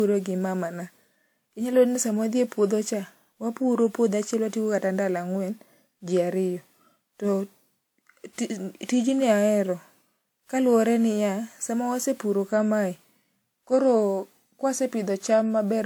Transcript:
gi mamana. Inyalo yudo ni sama wadhi e puodho cha, wapuro puodho achiel watieko kata ndalo ang'wen ji ariyo. To, tijni ahero. Kaluwore niya, sama wasepuro kamae, koro kwasepidho cham maber